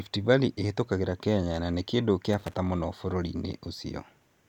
Rift Valley ĩhĩtũkagĩra Kenya na nĩ kĩndũ kĩa bata mũno bũrũri-inĩ ũcio.